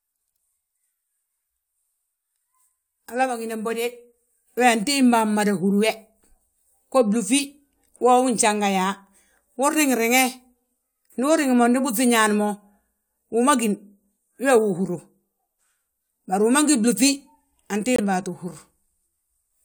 Hala bâginam bo de, we antimbaa mmada húri we, gó blúŧi, woo wi njanga yaa. Unriŋi riŋe, ndu uriŋ mo ndi buŧi ñaani mo, wi ma gíni wee wi uhúru. Bari wi ma ngí blúŧi, antimbaa ttú húr.